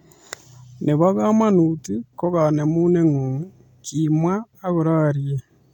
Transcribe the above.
Nebo komonut kokonemunengung, kimwa akororie